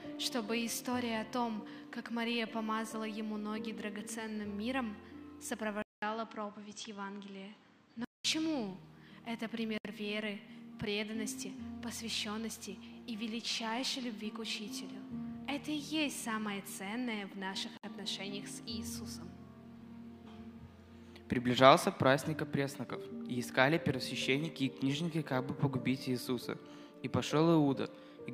чтобы история о том, как Мария помазала ему ноги драгоценным миром, сопровождала проповедь Евангелия – но почему? Это пример веры, преданности, посвященности и величайшей любви к Учителю. Это и есть самое ценное в наших отношениях с Иисусом. Приближался праздник пресноков, и искали первосвященники и книжники, как бы погубить Иисуса. И пошел Иуда, и